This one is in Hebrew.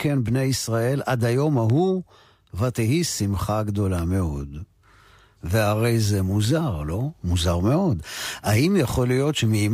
כן בני ישראל עד היום ההוא ותהי שמחה גדולה מאוד. והרי זה מוזר, לא? מוזר מאוד. האם יכול להיות שמימי